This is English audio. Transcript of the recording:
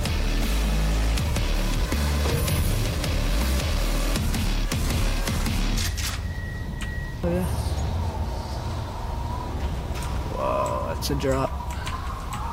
Oh, yeah. Whoa, that's a drop. Uh